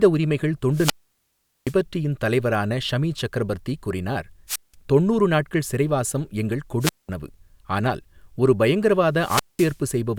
உரிமைகள் தொண்டு லிபர்ட்டியின் தலைவரான ஷமி சக்ரபர்தி கூறினார், தொண்ணூறு நாட்கள் சிறைவாசம் எங்கள் கொடுங்கனவு ஆனால் ஒரு பயங்கரவாத செய்பவரின்